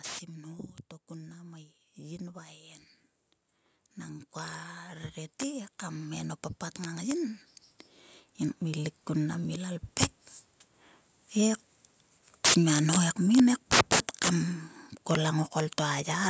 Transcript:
sim nho to kun mnaam mei yin va en. Nang kua rere te kmen o papat ngang yin. yin kmelik kun mana ila ipek kam nho ekmin kam kol a ngokol to a yar